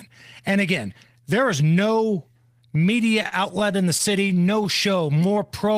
And again, there is no media outlet in the city, no show more pro